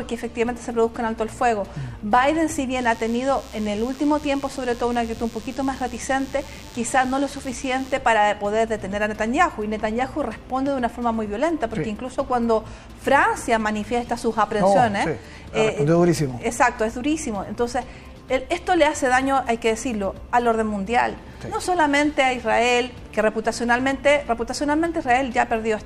efectivamente se produzca un alto el fuego. Mm. Biden, si bien ha tenido en el último tiempo, sobre todo, una actitud un poquito más reticente, quizás no lo suficiente para poder detener a Netanyahu. Y Netanyahu responde de una forma muy violenta, porque incluso cuando Francia manifiesta sus aprensiones. Oh, eh, es durísimo. Exacto, es durísimo. Entonces, esto le hace daño, hay que decirlo, al orden mundial. No solamente a Israel, que reputacionalmente, reputacionalmente Israel ya ha perdido esta